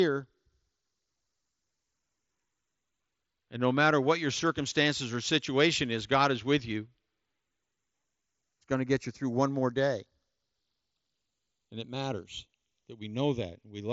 here. And no matter what your circumstances or situation is, God is with you. It's going to get you through one more day. And it matters that we know that. We